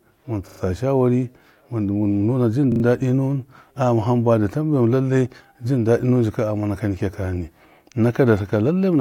mintsa shawari mɨn nunajin dadɨ nuwɨn agama hamba dɨ tambaiwan lallai jindadi nuwɨn jika a ghama hamba dɨ tambe wan lallai jindadṫ nuwɨn jika agama naka nikyakani naka darhɨ ka lallai